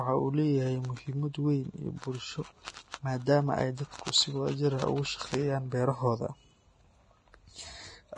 waxa uu leeyahay muhiimad dhaqan iyo bulsho maadaama ay dadku si wadajir ah uga shaqeeyaan beerohooda.